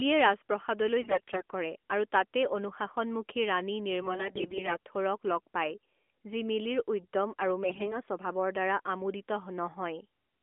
ৰাজপ্ৰসাদলৈ যাত্ৰা কৰে আৰু তাতে অনুশাসন মুখী ৰাণী নিৰ্মলা দেৱী ৰাথোৰক লগ পায় যি মিলিৰ উদ্যম আৰু মেহেঙা স্বভাৱৰ দ্বাৰা আমোদিত নহয়।